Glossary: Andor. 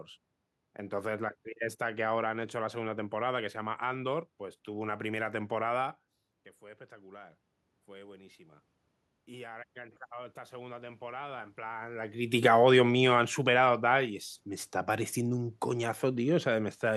Entonces, la serie esta que ahora han hecho la segunda temporada, que se llama Andor, pues tuvo una primera temporada que fue espectacular, fue buenísima. Y ahora que ha entrado esta segunda temporada, en plan, la crítica, oh Dios mío, han superado tal, y es- me está pareciendo un coñazo, tío, o sea, me está,